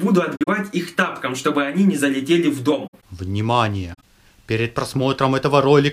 буду отбивать их тапком, чтобы они не залетели в дом. Внимание! Перед просмотром этого ролика